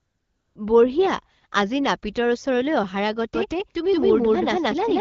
বঢ়িয়া! আজি নাপিতৰ ওচৰলৈ অহাৰ আগতে তুমি মূৰ ধোৱা নাছিলা